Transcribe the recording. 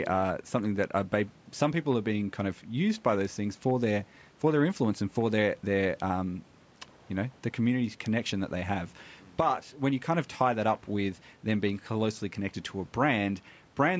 are something that are some people are being kind of used by those things for their for their influence and for their their um, you know the community's connection that they have. Mm. But when you kind of tie that up with them being closely connected to a brand, brands